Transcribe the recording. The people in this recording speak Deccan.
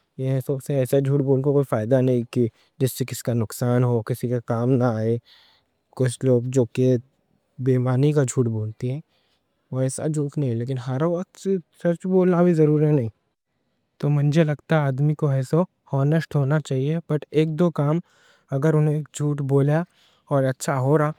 ایسا جھوٹ بولنے کوں کوئی فائدہ نہیں، جس سے کسی کا نقصان ہو، کسی کے کام نہ آئے۔ کچھ لوگ جو بے ایمانی کا جھوٹ بولتے، وہ ٹھیک نہیں۔ ہر وقت سچ بولنا بھی ضروری نہیں۔ آدمی کوں آنِسٹ ہونا چاہیے۔